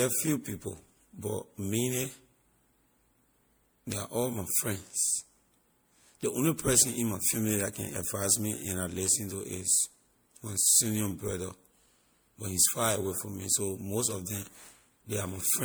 few people but mainly la all my friends ley only person in my family la can advise me and I listen to is my senior brother but he’s far way from me so most of them ley are my